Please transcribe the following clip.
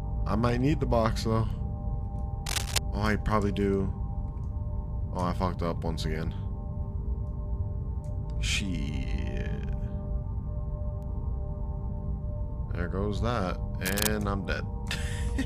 might need the box, though. Oh, I probably do. Oh, I fucked up once again. Shit. There goes that. And I'm dead.